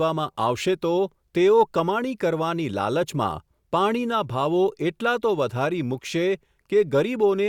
દેવામાં આવશે તો, તેઓ કમાણી કરવાની લાલચમાં, પાણીના ભાવો એટલા તો વધારી મૂકશે, કે ગરીબોને